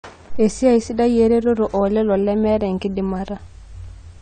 Esiai sidia eretoto oo lelo lemeeta enkidimata